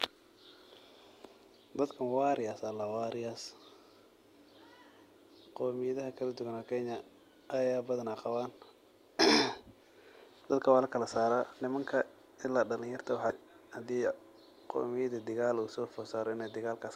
Dadkan warriors ayaa ladaha warriors. Qomiyadhaha kaladuwan oo Kenya ayaa badhanaa qabaan, dadka waa lakalasaraa nimanka ila dalinyarta waxalo hadii qomiyahda digaal u fod saaro in ey digaalkas